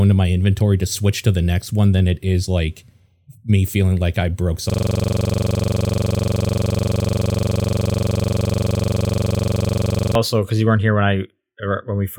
into my inventory to switch to the next one than it is like me feeling like I broke something also because you weren't here when I er, when we first